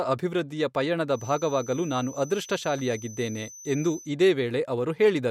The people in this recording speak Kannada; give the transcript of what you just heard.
ಅಭಿವೃದ್ಧಿಯ ಪಯಣದ ಭಾಗವಾಗಲು ನಾನು ಅದೃಷ್ಟಶಾಲಿಯಾಗಿದ್ದೇನೆ, ಎಂದು ಇದೇ ವೇಳೆ ಅವರು ಹೇಳಿದರು.